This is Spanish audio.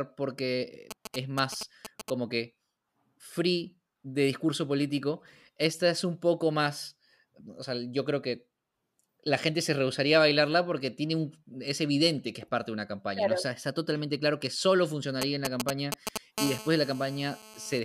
porque es más como que free de discurso político. Esta es un poco más, o sea, yo creo que la gente se rehusaría a bailarla porque tiene un, es evidente que es parte de una campaña. O sea, está totalmente claro que solo funcionaría en la campaña y después de la campaña se